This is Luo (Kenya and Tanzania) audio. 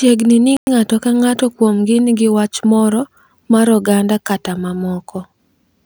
Chiegni ni ng’ato ka ng’ato kuomgi nigi wach moro mar oganda kata mamoko.